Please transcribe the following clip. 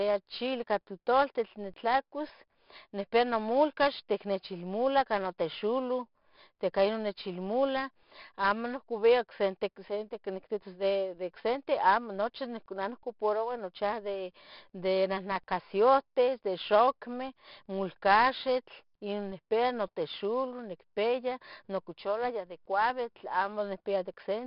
chili ica totultitl uo nitlacos, nicpiya nomolcax ticnichilmula ca notixulou ic inon nichilmola amo nocouia ocsente quen niquihtos, de ocsente amo, nochi nocoparoua de nahnacasyohqueh de xocmeh, mulcaxitl, inpeya notixulo. nicpeya nocuchala ya de coauitl, amo nicpiya de ocsenteh.